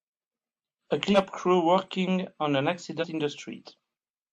A clean up crew working on a accident in the street.